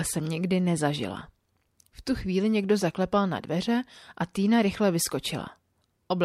jsem nikdy nezažila. V tu chvíli někdo zaklepal na dveře a Týna rychle vyskočila.